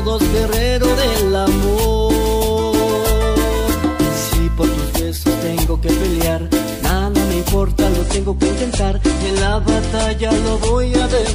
guerrero del amor si por tus besos tengo que pelear nada me importa lo tengo que intentar en la batalla lo voy a